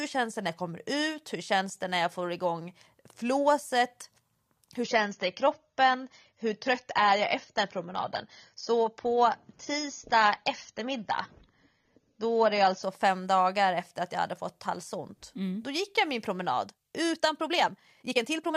känns det när jag kommer ut, hur känns det när jag får igång flåset, hur känns det i kroppen, hur trött är jag efter promenaden. Så på tisdag eftermiddag, då är det alltså fem dagar efter att jag hade fått halsont, mm. då gick jag min promenad utan problem. Gick en till